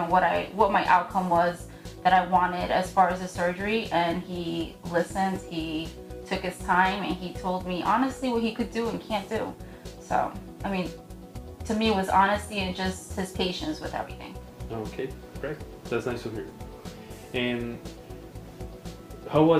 and what I what my outcome was that I wanted as far as the surgery and he listened, he took his time and he told me honestly what he could do and can't do. So, I mean, to me was honesty and just his patience with everything. Okay, great. That's nice to hear. And how was